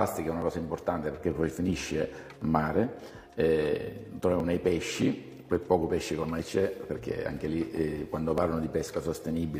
plastica è una cosa importante perché poi finisce a mare, eh, troviamo nei pesci, quel poco pesce che ormai c'è, perché anche lì eh, quando parlano di pesca sostenibile,